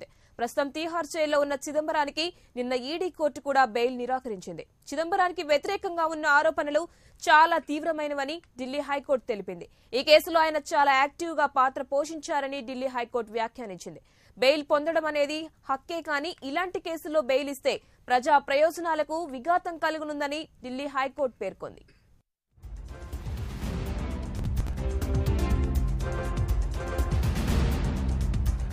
ప్రస్తుతం తీహార్ జైల్లో ఉన్న చిదంబరానికి నిన్న ఈడీ కోర్టు కూడా బెయిల్ నిరాకరించింది చిదంబరానికి వ్యతిరేకంగా ఉన్న ఆరోపణలు చాలా తీవ్రమైనవని ఢిల్లీ హైకోర్టు తెలిపింది ఈ కేసులో ఆయన చాలా యాక్టివ్ పాత్ర పోషించారని ఢిల్లీ హైకోర్టు వ్యాఖ్యానించింది బెయిల్ పొందడం అనేది హక్కే కానీ ఇలాంటి కేసుల్లో బెయిల్ ఇస్తే ప్రజా ప్రయోజనాలకు విఘాతం కలుగునుందని ఢిల్లీ హైకోర్టు పేర్కొంది